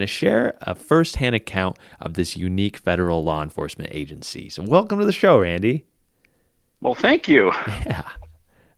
to share a firsthand account of this unique federal law enforcement agency. So, welcome to the show, Randy. Well, thank you. Yeah.